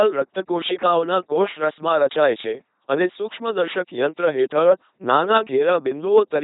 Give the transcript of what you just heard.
રક્તકોશિકાઓના કોષરસમાં રચાય છે અને સૂક્ષ્મદર્શક યંત્ર હેઠળ નાના ઘેરા બિંદુઓ